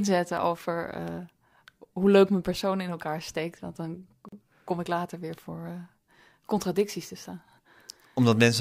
inzetten over hoe leuk mijn persoon in elkaar steekt. Want dan kom ik later weer voor contradicties te staan omdat mensen